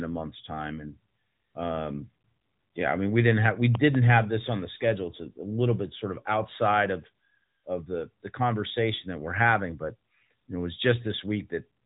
a month's time, and um, yeah, I mean we didn't have we didn't have this on the schedule. It's a, a little bit sort of outside of of the the conversation that we're having, but you know it was just this week that